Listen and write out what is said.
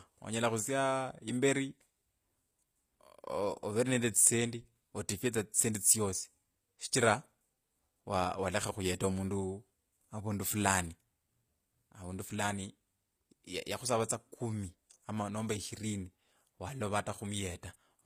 onyela khutsya imberi oo overe nende etsisendi otifye tsa tsisendi tsyosi shichira walekha khuyeta omundu avundu fulani, avundu fulani ya yekhisave tsa kumi ama nomba ishirini walova ata khumuyeta